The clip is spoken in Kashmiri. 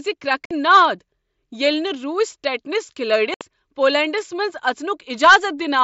كركہٕ ناد ییٚلہ نہٕ روسی ٹٮ۪نس كھِلٲڈِس پولینٛڈس منٛز اژنک اجازت دنہٕ